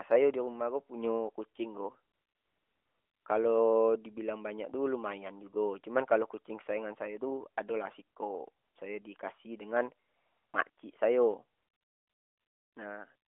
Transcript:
kucing tu, di bilang punyo banyak tu lumayanjugo, cuma kucing kesayangan sayo tu ado lah sekok, sayo i kasih dengan mak cik sayo, nah